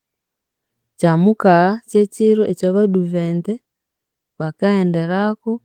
kyamukagha ky'ekiro eky'abaduvente bakaghenderaku